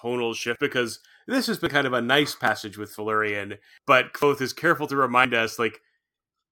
tonal shift because this has been kind of a nice passage with Felurian, but Kvothe is careful to remind us, like,